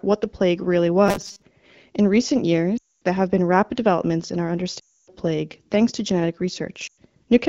what the plague really was. In recent years, there have been rapid developments in our understanding of plague thanks to genetic research. Nuket